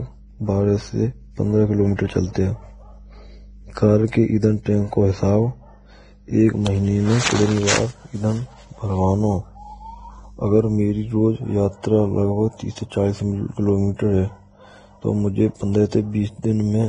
baarh se pandrah kilometer chalt h. Car ki idhantank ko hisab ek mahine ma kitni bar idhan bharwano agar meri roj yatra lagbhag tees se chaalis kilometer h to mujhe pandrah te bees din main